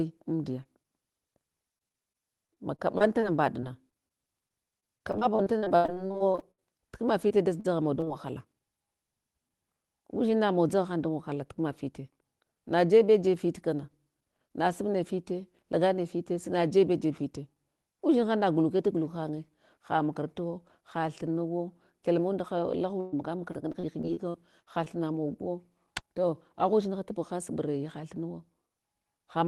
andiya, makaɗal tana mbaɗina, kaɗabol tana mɓaɗnunawo, tkma fite da dzaghama wa dan wahala. udzinamawa dzagha han dan wahala tkma fite, najebe jeb fit kana, nasubnaya fite laga naya fite suna jebe jeb fite udzinha na guleke laguluk hanye, ha makarantuwo, ha thinawo kyalmundaha, lahunda maga makaranta ngane hiɗik hiɗika, ha thuna moguwo. To agha udzinha taɓuga suburiya ha thunawo, ha